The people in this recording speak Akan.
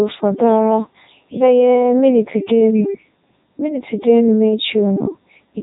fa do ara bɛyɛ minitsi du-enum. Minisi du-enum ekyir no,